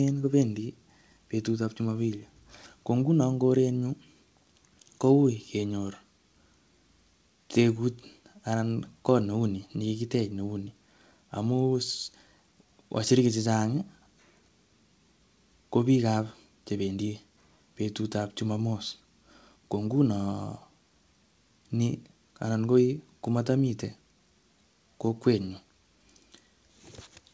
kobendi betutab chumobili kong'unon en korenyun kouii kenyor tegut anan kot neu nii nekikitech kouni amun koyonik chechang kobiik chebendi betut tab chumomos kong'unon kooi komotomiten kokwenyun.